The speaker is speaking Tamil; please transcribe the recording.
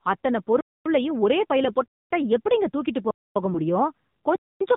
அத்தனப் பொருளையும் ஒரே பைல போட்டா எப்படிங்க தூக்கிட்டுப் போக முடியும்? கொஞ்சம்